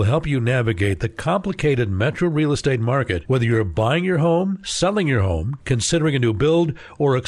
help you navigate the complicated metro real estate market, whether you're buying your home, selling your home, considering a new build, or